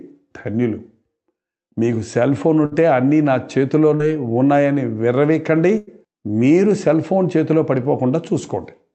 ధన్యులు మీకు cell phone ఉంటే అన్నీ నా చేతిలోనే ఉన్నాయని విర్రవీకండి మీరు సెల్ ఫోన్ చేతిలో పడిపోకుండా చూసుకోండి